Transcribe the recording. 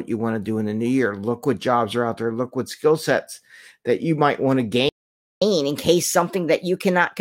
you want to do in the new year. Look what jobs are out there. Look what skill sets that you might want to gain in case something that you cannot